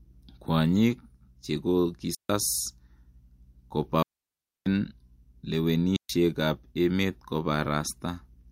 kwanyik chekokisas kopaoshen lawenishek ap emet koparasta